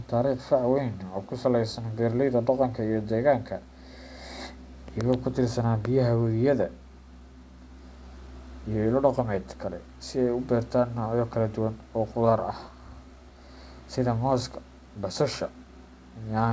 taariikh fac weyn oo ku saleysan beeraleyda dhaqanka iyo deegaanka, iyagoo ku tiirsanaa biyaha webiyada, roobabka, iyo ilo dhaqameed kale si ay u beertaan noocyo kala duwan oo khudaar ah sida moska basasha, yaanyo,